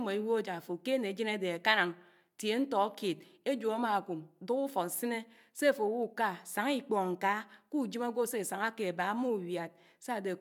ìwòhò. Jàfò ákéné àjén àdé àkánàñ, tié ntó kéd, éjò ámákùm dùk ùfók sínnè, sé áfówùká sáñá ìkpóñ kàà, kùjém àywò sé ásáñá ké báá ámùwɨàd, sádé